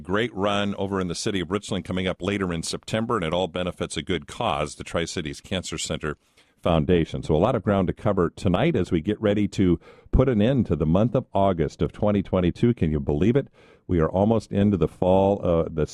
great run over in the city of Richland coming up later in September, and it all benefits a good cause, the Tri Cities Cancer Center Foundation. So, a lot of ground to cover tonight as we get ready to put an end to the month of August of 2022. Can you believe it? We are almost into the fall, uh, the